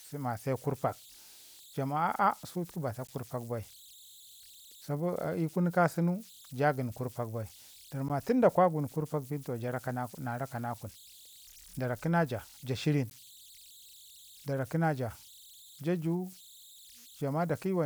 ma se kurpak ju ma a'a sutuku bata kurpak bai, sobada i kunu kasutunu ja kənu gurpak bai da ramma tunda kwa gəni kurpak bin toh ja rakana kun na rakana kun. Da rakinaka ja ja shirin. Da rakina ja. Jaju jama da kə yuwan